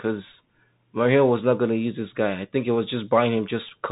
because Mourinho was not going to use this guy. I think it was just buying him just